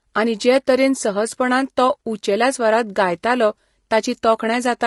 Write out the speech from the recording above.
आनी जे तरेन सहजपणान तो उंचेल्या स्वरांत गायतालो ताची तोखणाय जाताली.